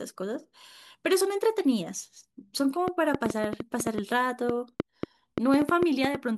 esas cosas, pero son entretenidas, son como para pasar, pasar el rato, no en familia de pronto